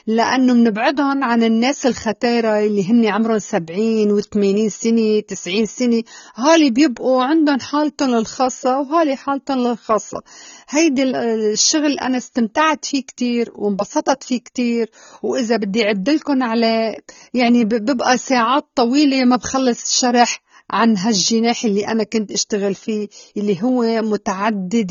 لإنّو منبْعِدُن عن النّاس الختايرة يلّي هنّي عُمرن سبعين، وتمانين سِنة، تسعين سِنة، هولي بيبئو عندُن حالْتُن الخاصّة وهولي حالْتُن خاصّة. هيدا الشّغل أنا استمتعت في كتير وانبسطت في كتير وإذا بدّي عدّلكن عليه يعني بب- ببئى ساعات طويلة ما بخلّص شرح عن هالجّناح يلّي أنا كنت إشتغل في الّي هوّ متعدّدي